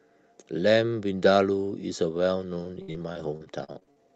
Lamb Vindaloo is well known in my hometown